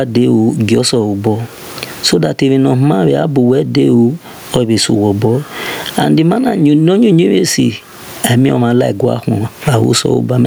dewo gio solobor so that emhi nor human gha buwel deooo obhe su wor bor and ma nor you yimhiesi amie omhan la gua selobua ahuoselobua